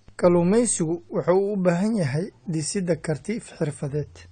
Kalluumeysigu wuxuu u baahan yahay dhisidda karti xirfadeed.